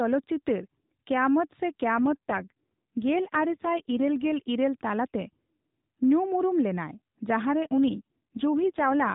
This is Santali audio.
ᱪᱚᱞᱚᱛ ᱪᱤᱛᱟᱹᱨ ᱠᱚᱭᱟᱢᱚᱛ ᱥᱮ ᱠᱚᱭᱟᱢᱚᱛ ᱛᱚᱠ (ᱜᱮᱞᱟᱨᱮᱥᱟᱭ ᱤᱨᱟᱹᱞ ᱜᱮᱞ ᱤᱨᱟᱹᱞ ) ᱛᱟᱞᱟᱛᱮ ᱧᱩᱢᱩᱨᱩᱢ ᱞᱮᱱᱟᱭ ᱡᱟᱦᱟᱨᱮ ᱩᱱᱤ ᱡᱩᱦᱤ ᱪᱟᱣᱞᱟ